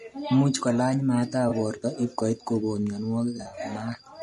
Imuch kolany maat ab borto ibkoit kokon myonwogikab maat